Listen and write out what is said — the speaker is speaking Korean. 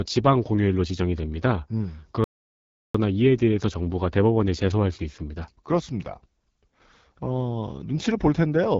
지방 공휴일로 지정이 됩니다. 음. 그러나 이에 대해서 정부가 대법원에 제소할 수 있습니다. 그렇습니다. 어, 눈치를 볼 텐데요.